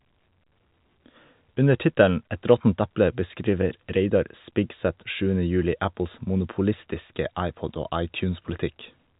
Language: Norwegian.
Under tittelen "Et råttent eple" beskriver Reidar Spigseth 7. juli Apples monopolistiske iPod- og iTunes-politikk.